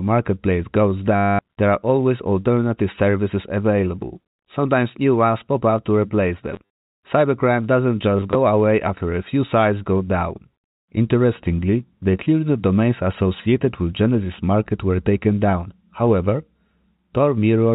marketplace goes down, there are always alternative services available. Sometimes new ones pop up to replace them. Cybercrime doesn't just go away after a few sites go down. Interestingly, the clearnet domains associated with Genesis Market were taken down. However, Tor mirrors